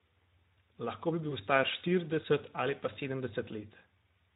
Lahko bi bil star štirideset ali pa sedemdeset let.